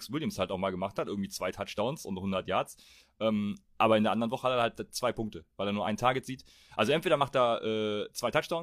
Williams halt auch mal gemacht hat, irgendwie zwei Touchdowns und 100 Yards. Ähm, aber in der anderen Woche hat er halt zwei Punkte, weil er nur ein Target sieht. Also entweder macht er äh, zwei Touchdowns